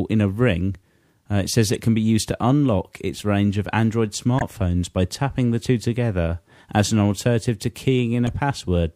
in a ring. Uh, it says it can be used to unlock its range of Android smartphones by tapping the two together as an alternative to keying in a password